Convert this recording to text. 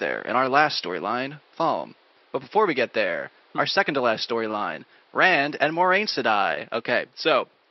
there in our last storyline them but before we get there our second to last storyline Rand and Moiraine Sedai. Okay, so